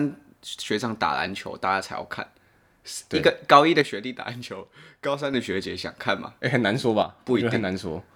学长打篮球，大家才要看。一个高一的学弟打篮球，高三的学姐想看吗？哎，很难说吧，不一定，很难说。